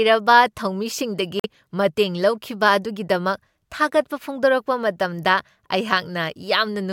ꯍꯩꯔꯕ ꯊꯧꯃꯤꯁꯤꯡꯗꯒꯤ ꯃꯇꯦꯡ ꯂꯧꯈꯤꯕ ꯑꯗꯨꯒꯤꯗꯃꯛ ꯊꯥꯒꯠꯄ ꯐꯣꯡꯗꯣꯛꯔꯛꯄ ꯃꯇꯝꯗ ꯑꯩꯍꯥꯛꯅ ꯌꯥꯝꯅ